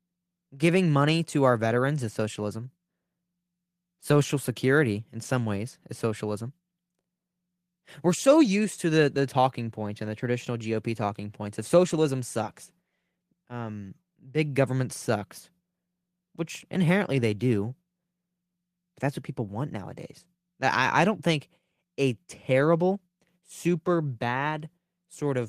Giving money to our veterans is socialism. Social security, in some ways, is socialism. We're so used to the, the talking points and the traditional GOP talking points of socialism sucks, um, big government sucks, which inherently they do. That's what people want nowadays. I, I don't think a terrible, super bad sort of